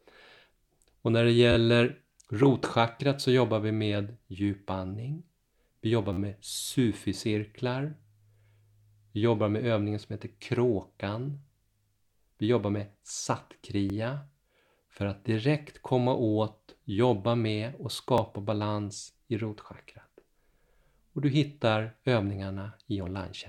Och när det gäller rotchakrat så jobbar vi med djupandning. Vi jobbar med suficirklar. Vi jobbar med övningen som heter kråkan. Vi jobbar med sattkria för att direkt komma åt, jobba med och skapa balans i rotchakrat och du hittar övningarna i online-tjänsten.